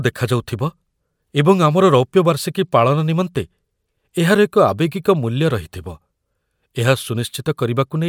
ଦେଖାଯାଉଥିବ ଏବଂ ଆମର ରୌପ୍ୟ ବାର୍ଷିକୀ ପାଳନ ନିମନ୍ତେ ଏହାର ଏକ ଆବେଗିକ ମୂଲ୍ୟ ରହିଥିବ ଏହା ସୁନିଶ୍ଚିତ କରିବାକୁ